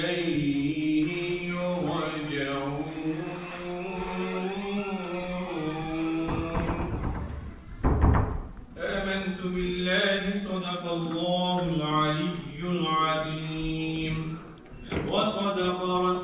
الله العلي العظيم وصدق